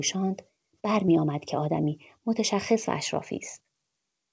پوشند می آمد که آدمی متشخص و اشرافی است.